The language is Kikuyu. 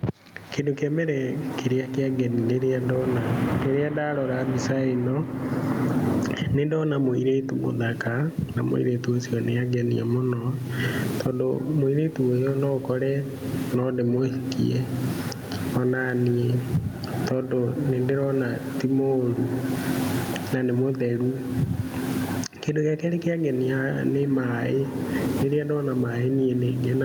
Kĩndũ kĩa mbere kĩrĩa kĩangeni rĩrĩa ndona, rĩrĩa ndarora mbica ĩno, nĩndona mũirĩtu mũthaka na mũirĩtu ũcio nĩangenia mũno. Tondũ mũirĩtu ũyũ no ũkore no ndĩmũhikie onaniĩ, tondũ nĩndĩrona ti mũru na nĩ mũtheru. Kĩndũ gĩa kerĩ kĩangenia haha nĩ maĩ. Rĩrĩa ndona maĩ niĩ nĩngenaga